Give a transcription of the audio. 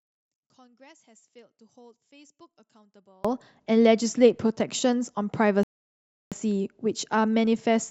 congress has failed to hold Facebook accountable and legislate protections on privacy which are manifestly